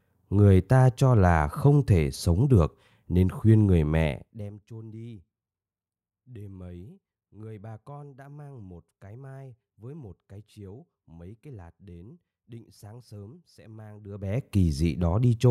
Người ta cho là không thể sống được nên khuyên người mẹ đem chôn đi. Đêm ấy, người bà con đã mang một cái mai với một cái chiếu, mấy cái lạt đến, định sáng sớm sẽ mang đứa bé kỳ dị đó đi